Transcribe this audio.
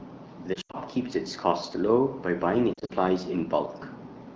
the shop keeps its costs low by buying its supplies in bulk